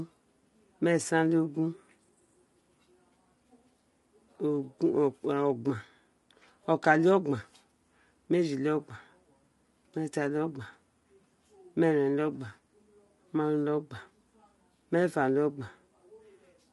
méèsan-le-ogun ogban ọkan-le-ọgban meji-le-ọgban méèta-le-ogban méèfa-le-ọgban